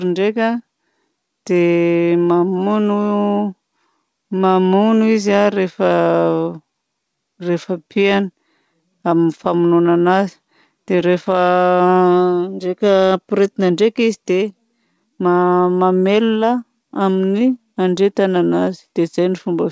ndraika de mamono, mamono izy a rehefa, rehefa pihana amin'ny famonoana agnazy. Dia rehefa ndraika ampirehetina ndraika izy dia mamelona amin'ny fandrehetana anazy. Dia izay no fomba